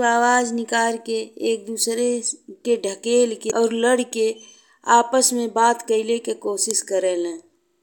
आवाज निकालि के, एक दूसरे के धकेलि और लड़ी के आपस में बात कइले के कोशिश करेला।